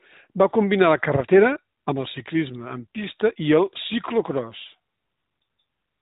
Va combinar la carretera amb el ciclisme en pista i el ciclocròs.